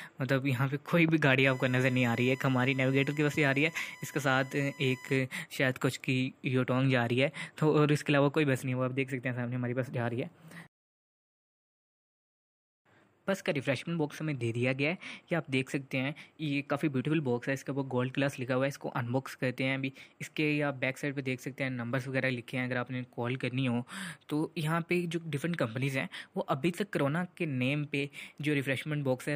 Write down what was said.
मतलब यहाँ पे कोई भी गाड़ी आपको नज़र नहीं आ रही है एक हमारी नेविगेटर की बस से आ रही है इसके साथ एक शायद कुछ की योटोंग जा रही है तो और इसके अलावा कोई बस नहीं वो आप देख सकते हैं सामने हमारी बस जा रही है बस का रिफ्रेशमेंट बॉक्स हमें दे दिया गया है ये आप देख सकते हैं ये काफ़ी ब्यूटीफुल बॉक्स है इसके ऊपर गोल्ड क्लास लिखा हुआ है इसको अनबॉक्स करते हैं अभी इसके आप बैक साइड पर देख सकते हैं नंबर्स वगैरह लिखे हैं अगर आपने कॉल करनी हो तो यहाँ पर जो डिफरेंट कंपनीज़ हैं वो अभी तक करोना के नेम पर जो रिफ्रेशमेंट बॉक्स है